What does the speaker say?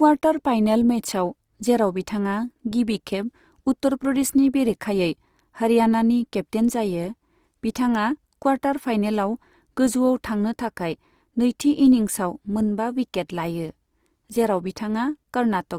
quarter final मैचआव, जेराव बिथाङा गिबि खेब उत्तर प्रदेशनि बेरेखायै हरियाणानि केप्टेइन जायो, बिथाङा क्वार्टर फाइनेलआव गोजौआव थांनो थाखाय नैथि इनिंसआव मोनबा विकेट लायो, जेराव बिथाङा कर्नाटकजों